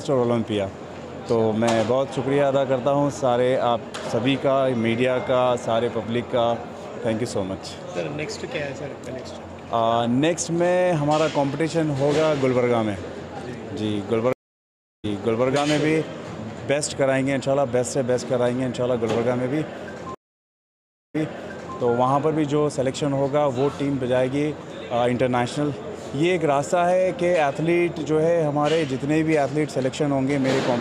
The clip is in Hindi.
मिस्टर ओलम्पिया तो मैं बहुत शुक्रिया अदा करता हूँ सारे आप सभी का मीडिया का सारे पब्लिक का thank you so much sir next क्या है सर नेक्स्ट नेक्स्ट में हमारा कंपटीशन होगा गुलबर्गा में जी गुलबर्गा में भी बेस्ट कराएंगे इंशाल्लाह बेस्ट से बेस्ट कराएंगे इंशाल्लाह गुलबर्गा में भी तो वहाँ पर भी जो सिलेक्शन होगा वो टीम बजाएगी इंटरनेशनल ये एक रास्ता है कि एथलीट जो है हमारे जितने भी एथलीट सिलेक्शन होंगे मेरे